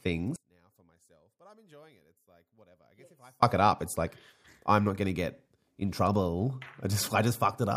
things now for myself, but I'm enjoying it. It's like whatever. I guess yes. if I fuck it up, it's like I'm not going to get in trouble. I just I just fucked it